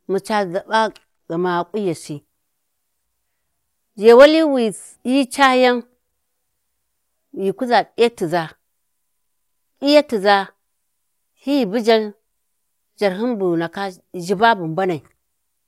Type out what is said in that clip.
maca zaba ghamaa kunyasi, zhewali wi hyi, ca yan, ghi kuza p'yatiza P'iyatiza hyi bujan Jarhyun bu ghi ndaka zhiba bu mbanai